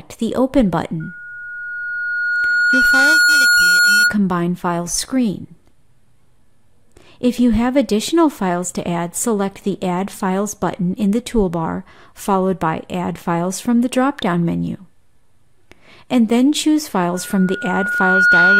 the Open button. Your files will appear in the Combine Files screen. If you have additional files to add, select the Add Files button in the toolbar, followed by Add Files from the drop-down menu. And then choose files from the Add Files dialog